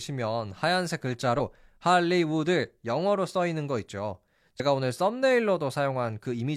보시면 하얀색 글자로 할리우드 영어로 써 있는 거 있죠. 제가 오늘 썸네일로도 사용한 그